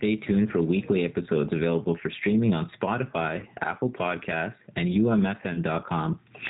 stay tuned for weekly episodes available for streaming on Spotify, Apple Podcasts, and umfm.com.